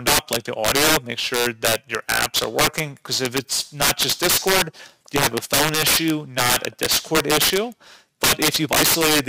up, like the audio. Make sure that your apps are working, because if it's not just Discord, you have a phone issue, not a Discord issue. But if you've isolated